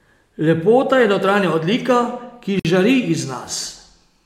Lepota je notranja odlika, ki žari iz nas.